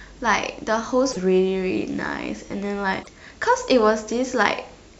like the host really really nice and then like cause it was this like